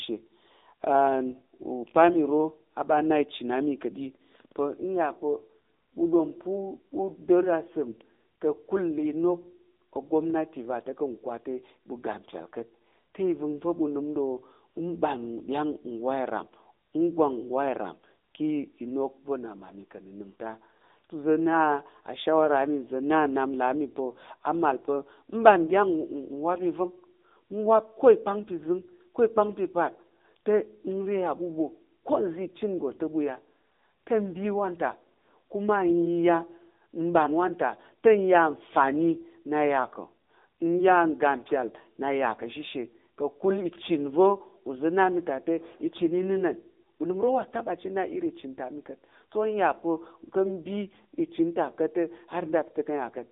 and u pa̱ mi ro a ɓa na ishi na ka̱ɗi pa̱ nya pa̱ doly pa̱ udar asəm ka̱kul inok ogomnati va̱ta ká̱ nkwakwa te ɓu ga mpyal ka̱t te ivəngva̱ ɓu nəm ro u ɓan rwam ngwan nram ka̱ nok va̱ na mmami ka̱ nənəm to te uza̱ na su ra ami oza̱ na nnap là ami pa̱ u ɓan ɗyang nwap iveng nwap ko i pang pa̱ zəng ko pang pa̱ par te, nre aɓu ɓu ko nza̱ go te ɓu ya te u bi wanta kuma nyi ya uɓan wanta le nya ufa na na ya ká̱ nya ngga yal na ya ka̱ shishi ka̱kul ivəngva̱ uza̱ na mi ta te ichen i na ma unəm ro wa ta ɓa chit na iri ichen ta mi ka̱t so ka̱ ya pa̱ ka̱ ɓa ichen ta ami ka̱t so ka̱ ya pa ka̱ mbin ichen ja ka̱t te har nda to ka̱ ya ka̱t